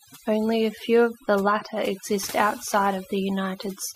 Only a few of the latter exist outside of the United